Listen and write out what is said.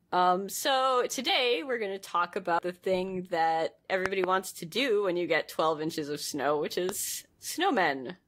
Um, so today we're going to talk about the thing that everybody wants to do when you get 12 inches of snow, which is snowmen.